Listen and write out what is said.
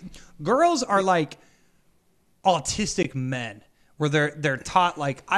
girls are like autistic men where they're they're taught like I